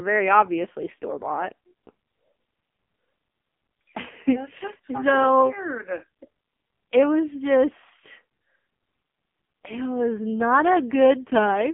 very obviously store bought. That's just so, weird. It was just it was not a good time.